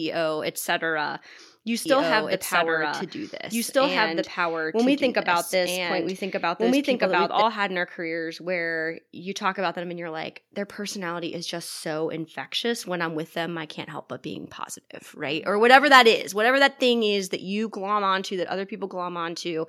CEO, etc., you still have the power to do this. And when we think about this point, we think about those people that we've all had in our careers where you talk about them and you're like, their personality is just so infectious. When I'm with them, I can't help but being positive, right? Or whatever that is, whatever that thing is that you glom onto, that other people glom onto,